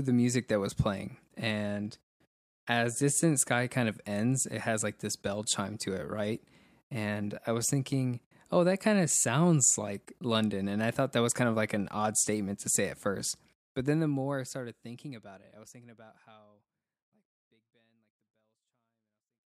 the music that was playing, and as "Distant Sky" kind of ends, it has like this bell chime to it, right? And I was thinking oh, that kind of sounds like London. And I thought that was kind of like an odd statement to say at first. But then the more I started thinking about it, I was thinking about how like Big Ben, like the bells chime, and I was thinking,